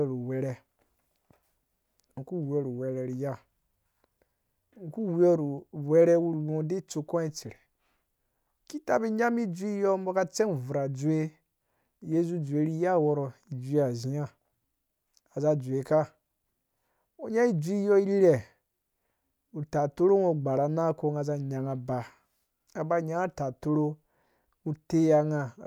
nu wɛrɛ ku wewo rhu wɛrɛ rhu ya. ku wewo ru wɛrɛ wuriwi de stuko ngha itser ki tebi nyam jui yɔɔ bɔka tser ovur adzewe yei zu dzewe ri ya wɔɔrɔɔ ijui ha aziya za dzowuka nya jui yɔɔ rhire tatorho ngho gba na nangha kɔ ngho za nyenghaba na nangha kɔ ngha za nyenghaba ba tatorho utaiya na